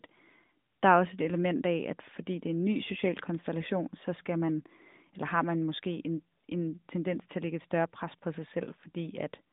der er også et element af, at fordi det er en ny social konstellation, så skal man, eller har man måske en, en tendens til at lægge et større pres på sig selv, fordi at